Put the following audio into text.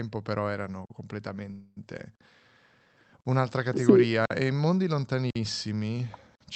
tempo però erano completamente un'altra categoria sì. e in mondi lontanissimi